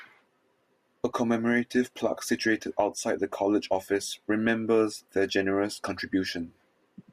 A commemorative plaque situated outside the college office remembers their generous contribution.